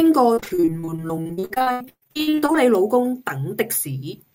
經過屯門龍耀街見到你老公等的士